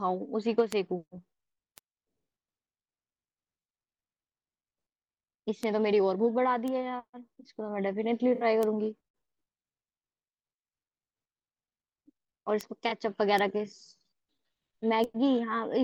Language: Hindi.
खाऊं उसी को सेकूं इसने तो मेरी और भूख बढ़ा दी है यार इसको तो मैं डेफिनेटली ट्राई करूंगी और इसको केचप वगैरह के स- मैगी हाँ